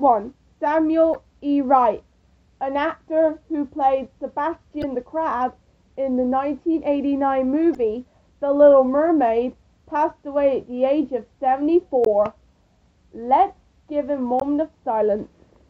Samuel E. Wright, an actor who played Sebastian the Crab in the 1989 movie The Little Mermaid, passed away at the age of 74. Let's give him a moment of silence.